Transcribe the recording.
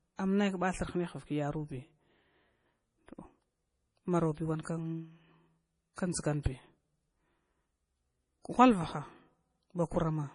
amma kbathr hir yah vak yarubi to maribi wan kdganbi ghulvaha bakurama